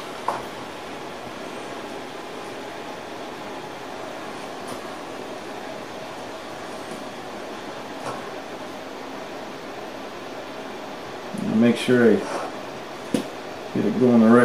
make sure I get it going the right